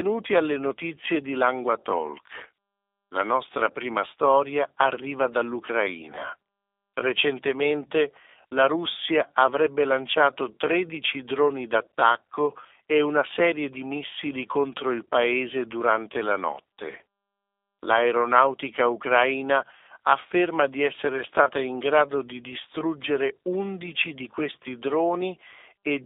Benvenuti alle notizie di Langua Talk. La nostra prima storia arriva dall'Ucraina. Recentemente la Russia avrebbe lanciato 13 droni d'attacco e una serie di missili contro il paese durante la notte. L'aeronautica ucraina afferma di essere stata in grado di distruggere 11 di questi droni e